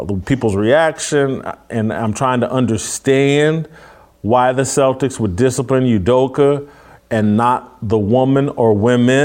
people's reaction, uh, and I'm trying to understand why the Celtics would discipline Udoka and not the woman or women.